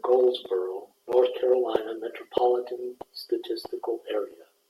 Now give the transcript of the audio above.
Goldsboro, North Carolina Metropolitan Statistical Area.